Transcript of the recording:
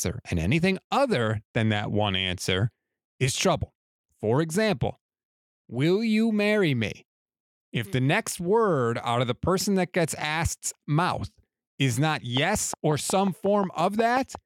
and anything other than that one answer is trouble. For example, will you marry me? If the mm. next word out of the person that gets asked's mouth is not yes or some form of that,